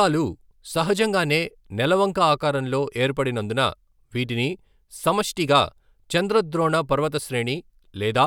సహజంగానే నెలవంక ఆకారంలో ఏర్పడినందున వీటిని సమష్టిగా చంద్రద్రోణ పర్వత శ్రేణి లేదా